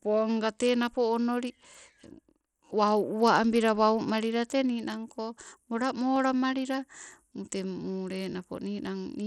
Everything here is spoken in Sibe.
nga te napo onoli, wau uwambila wau malilate ninangko mola molalamalila, tengmule napo ninang,